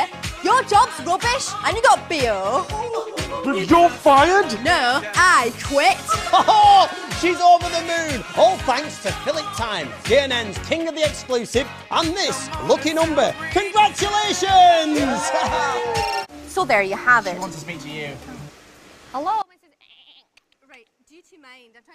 your job's rubbish and you got BO. But you're fired? No, I quit. Oh, She's over the moon. All thanks to Philip Time, DNN's King of the Exclusive, and this lucky number. Congratulations! so there you have it. She wants to speak to you. Hello,